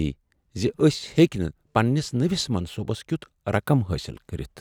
زِ أسۍ ہیکۍ نہٕ پننس نٔوس منصوبس کِیُت رقم حٲصل کٔرتھ۔